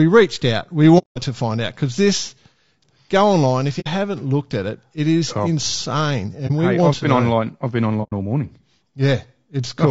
reached out. We wanted to find out because this, go online. If haven't looked at it, it is oh. insane. And we hey, want I've been know. online. I've been online all morning. Yeah, it's oh,